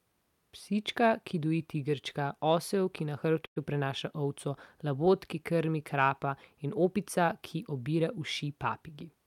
Psička, ki doji tigrčka, osel, ki na hrbtu prenaša ovco, labod, ki krmi krapa in opica, ki obira uši papigi.